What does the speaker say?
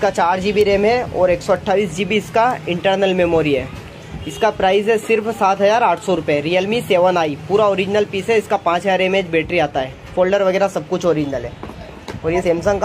चार जी B RAM है और एक सौ अट्ठाईस जी बी इसका इंटरनल मेमोरी है इसका प्राइस है सिर्फ सात हज़ार आठ सौ रुपये रियल मी सेवन आई पूरा ओरिजिनल पीस है इसका पाँच हज़ार एम एच बैटरी आता है फोल्डर वगैरह सब कुछ ओरिजिनल है और सैमसंग